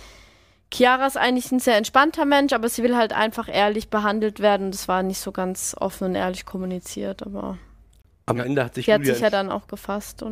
Chiara ist eigentlich ein sehr entspannter Mensch, aber sie will halt einfach ehrlich behandelt werden. Das war nicht so ganz offen und ehrlich kommuniziert, aber. Am Ende hat sich die Julia hat sich ja dann auch gefasst